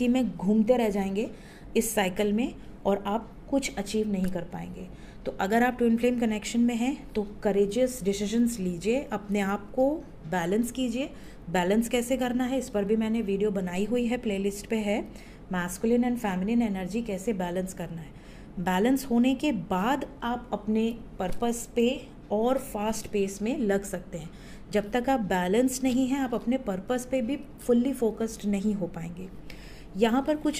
में घूमते रह जाएंगे इस साइकिल में और आप कुछ अचीव नहीं कर पाएंगे तो अगर आप ट्विन फ्लेम कनेक्शन में हैं तो करेजियस डिसीजंस लीजिए अपने आप को बैलेंस कीजिए बैलेंस कैसे करना है इस पर भी मैंने वीडियो बनाई हुई है प्लेलिस्ट पे है मैस्कुलिन एंड फैमिलिन एनर्जी कैसे बैलेंस करना है बैलेंस होने के बाद आप अपने पर्पस पे और फास्ट पेस में लग सकते हैं जब तक आप बैलेंस नहीं हैं आप अपने पर्पस पे भी फुल्ली फोकस्ड नहीं हो पाएंगे यहाँ पर कुछ